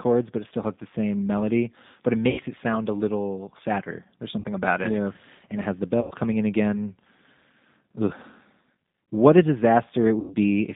chords, but it still has the same melody, but it makes it sound a little sadder. There's something about it. Yeah. And it has the bells coming in again. Ugh. What a disaster it be if